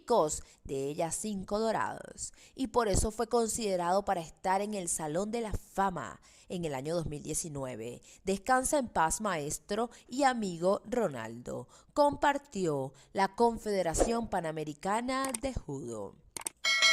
de ellas 5 dorados, y por eso fue considerado para estar en el Salón de la Fama en el año 2019. Descansa en paz, maestro y amigo Ronaldo. Compartió la Confederación Panamericana de Judo